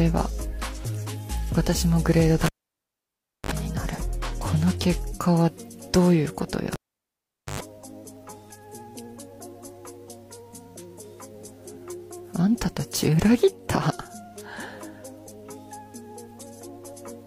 れば私もグレードダになるこの結果はどういうことよあんたたち裏切った。